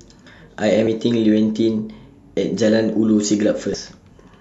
I Am meeting Leontine At Jalan Ulu Siglap First